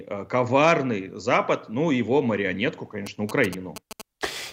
коварный Запад, ну, его марионетку, конечно, Украину.